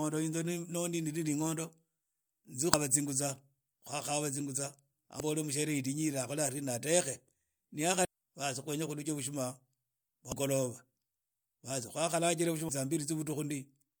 anaoho inze niri ne ringondo tsie khukhaba zingutsa anoho mbole mukhere yidinyire akhore sina adekhe ni ya kha ni khwenya kurughr bushima bwa mugholoba baaas khwakhalajira buchima saa mbili tsia vudukhu ndi